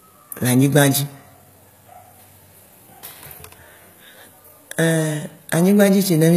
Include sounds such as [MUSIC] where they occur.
le anyigba dzi. [HESITATION] Anyingba dzi tsi ɖe